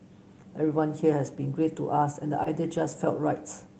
everyone here has been great to us and idea just felt right